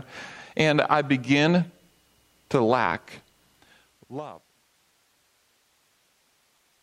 And I begin to lack love. And the reason for that often is because my